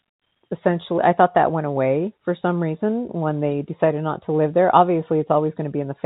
essentially, I thought that went away for some reason when they decided not to live there. Obviously, it's always going to be in the